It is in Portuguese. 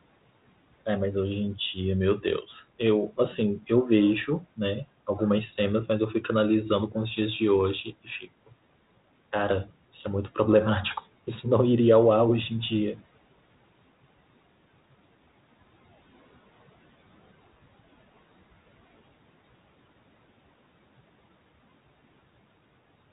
É, mas hoje em dia, meu Deus. Eu, assim, eu vejo, né, algumas cenas, mas eu fico analisando com os dias de hoje e fico, cara, isso é muito problemático. Isso não iria ao ar hoje em dia.